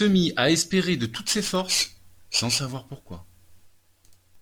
mit à espérer de toutes ses forces sans savoir pourquoi.